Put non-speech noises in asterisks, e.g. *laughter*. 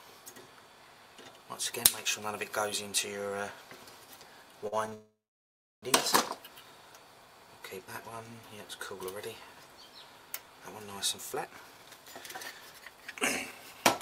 Once again, make sure none of it goes into your uh, windings. We'll keep that one, yeah, it's cool already. That one nice and flat. *clears throat*